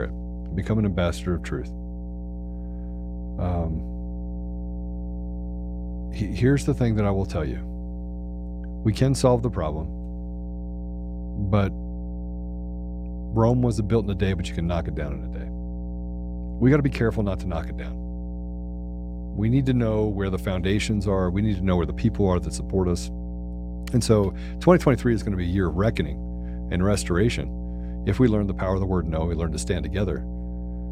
it and become an ambassador of truth. Um, he, here's the thing that I will tell you we can solve the problem, but Rome wasn't built in a day, but you can knock it down in a day. We got to be careful not to knock it down. We need to know where the foundations are. We need to know where the people are that support us. And so 2023 is going to be a year of reckoning and restoration. If we learn the power of the word no, we learn to stand together.